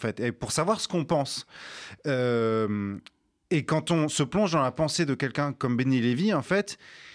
fait, et pour savoir ce qu'on pense. Euh euh, et quand on se plonge dans la pensée de quelqu'un comme Benny Lévy, en fait,